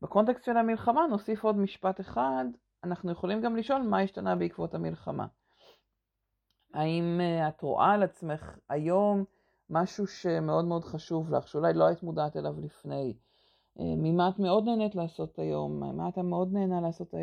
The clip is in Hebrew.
בקונטקסט של המלחמה נוסיף עוד משפט אחד, אנחנו יכולים גם לשאול מה השתנה בעקבות המלחמה. האם אה, את רואה על עצמך היום משהו שמאוד מאוד חשוב לך, שאולי לא היית מודעת אליו לפני? אה, ממה את מאוד נהנית לעשות היום? מה אתה מאוד נהנה לעשות